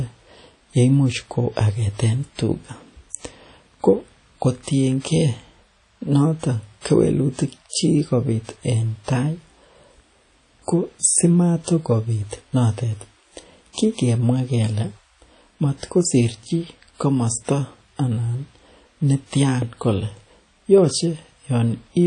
cheimuch kooaketen tuga ko kotiengee notok kewelutik chekikobit en taai ko simatakobit notok kikemwa kele motkosir chi komosto anan netian kole yoche yoon